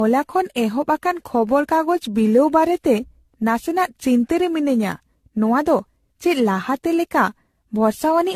ᱦᱚᱞᱟ ᱠᱷᱚᱱ ᱮᱦᱚᱵ ᱟᱠᱟᱱ ᱠᱷᱚᱵᱚᱨ ᱠᱟᱜᱚᱡᱽ ᱵᱤᱞᱟᱹᱣ ᱵᱟᱨᱮᱛᱮ ᱱᱟᱥᱮᱱᱟᱜ ᱪᱤᱱᱛᱟᱹ ᱨᱮ ᱢᱤᱱᱟᱹᱧᱟ ᱾ ᱱᱚᱶᱟ ᱫᱚ ᱪᱮᱫ ᱞᱟᱦᱟᱛᱮ ᱞᱮᱠᱟ ᱵᱷᱚᱨᱥᱟᱣᱟᱱᱤᱡ